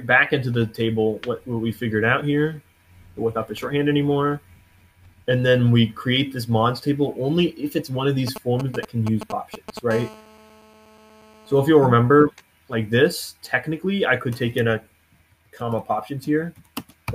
back into the table what, what we figured out here without the shorthand anymore and then we create this mods table only if it's one of these forms that can use poptions, right? So if you'll remember, like this, technically I could take in a comma poptions here,